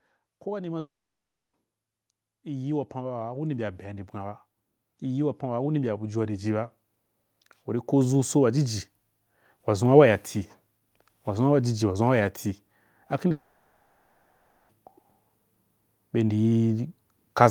ko kani ma iyii wapan ba waa ki nde mbyaa be abwanba iyii wapan ba waa ku nde mbya bujua nde i ba, uri kozuso wajiji, wazunaw yati wazaun’a awajiji wazuna awa ya ti, a khendea ne ndii ka